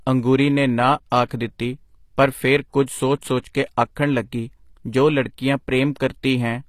ਅੰਗੂਰੀ ਨੇ ਨਾਂਹ” ਆਖ ਦਿੱਤੀ, ਪਰ ਫੇਰ ਕੁਝ ਸੋਚ ਸੋਚ ਕੇ ਆਖਣ ਲੱਗੀ, ਜੋ ਲੜਕੀਆਂ ਪ੍ਰੇਮ ਕਰਤੀ ਹੈਂ,